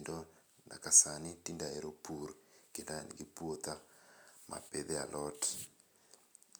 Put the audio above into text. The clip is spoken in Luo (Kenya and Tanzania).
nyaka sani tinde ahero pur kendo an gi puotha ma apidhe alot